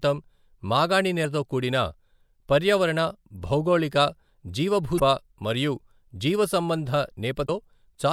మాగాణినేలతో కూడిన పర్యావరణ, భౌగోళిక, జీవభూస్వరూప మరియు జీవసంబంధ నేపథ్యంతో